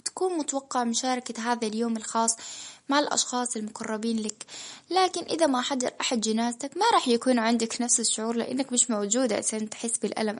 وتكون متوقع مشاركة هذا اليوم الخاص مع الأشخاص المقربين لك، لكن إذا ماحضر أحد جنازتك ما راح يكون عندك نفس الشعور، لإنك مش موجود عشان تحس بالألم